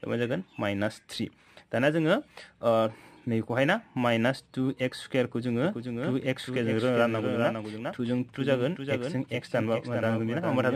मा जागोन minus three दाना जोङो नैखौहाय ना माइनास टु एक्स स्कुवेरखौ जोङो टु एक्स स्कुवेरजों राननांगौ जोंना टुजों टु जागोन एक्सजों एक्स दानबा दानगोन बेना माबा थागोन